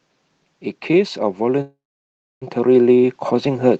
A case of voluntarily causing hurt was established